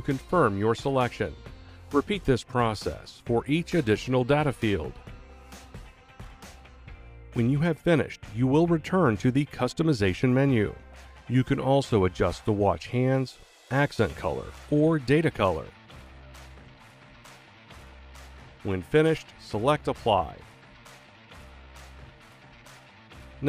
confirm your selection. Repeat this process for each additional data field. When you have finished, you will return to the Customization menu. You can also adjust the watch hands, accent color, or data color. When finished, select Apply.